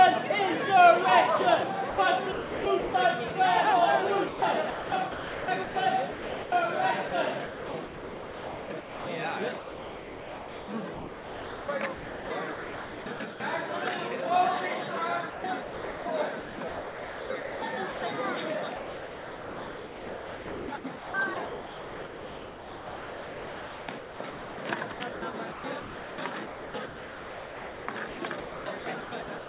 Insurrection!